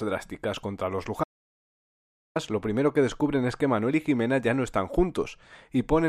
drásticas contra los Luján. Además, lo primero que descubren es que Manuel y Jimena ya no están juntos, y ponen